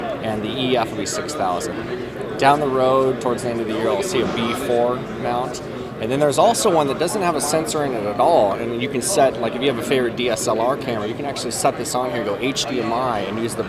and the EF will be 6000 Down the road, towards the end of the year, I'll see a B4 mount. And then there's also one that doesn't have a sensor in it at all. And you can set, like if you have a favorite DSLR camera, you can actually set this on here, go HDMI, and use the